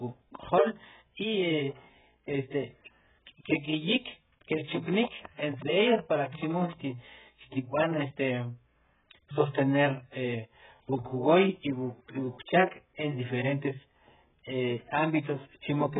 wuk k'jol i este ke' k'iyik ke' chuknik entre de ellos para ke chemo xtikb'an sostener wuk wooy i wuk cheek en diferentes ámbitos chemo